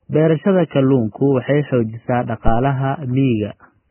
Beerashada kalluunku waxay xoojisaa dhaqaalaha miyiga.